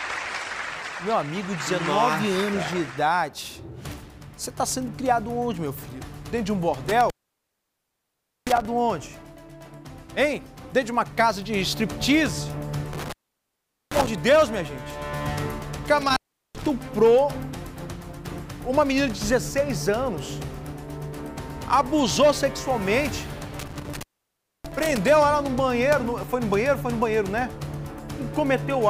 Meu amigo, 19 Nossa. anos de idade. Você está sendo criado onde, meu filho? Dentro de um bordel? onde? Hein? Dentro de uma casa de striptease? de Deus, minha gente. O camarada estuprou uma menina de 16 anos. Abusou sexualmente. ela no banheiro. No... Foi no banheiro? Foi no banheiro, né? cometeu o